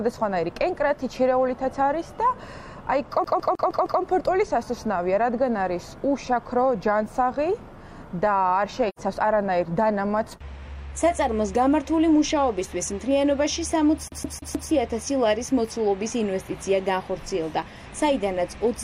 სხვადასხვანაირი კენკრეთი ჩირეულითაც არის და აი კომფორტული სასოსნავია, რადგან არის უშაქრო ჯანსაღი, და არ შეიცავს არანაირ დანამატს. საწარმოს გამართული მუშაობისთვის მთლიანობაში 70000 ლარის მოცულობის ინვესტიცია განხორციელდა, საიდანაც